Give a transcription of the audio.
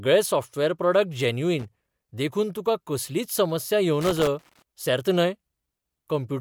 Software product genuine देखून तुका कसलीच समस्या येवं नज, सेर्त न्हय ? कंप्युटर